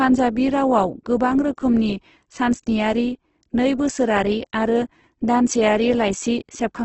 पान्जाबी रावआव गोबां रोखोमनि सानस्नियारि, नै बोसोरारि आरो दानसेयारि लाइसि सेबखांनाय